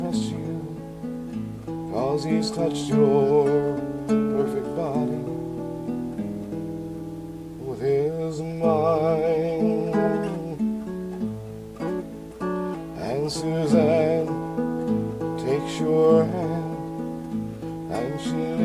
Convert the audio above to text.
trust you, cause he's touched your perfect body with his mind.